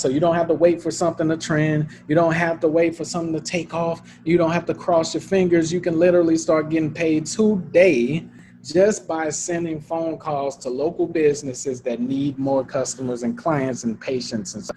so you don't have to wait for something to trend. You don't have to wait for something to take off. You don't have to cross your fingers. You can literally start getting paid today just by sending phone calls to local businesses that need more customers and clients and patients. And so,